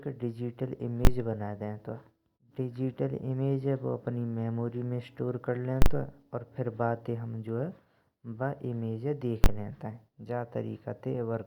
Digital image बनाय देइन्तुये। Digital image अपनी मेमोरी में स्टोर कर लेतुऐ, और फिर बाते हमें जो है वाए देख लेतेँ जा तापरे का ते वर्क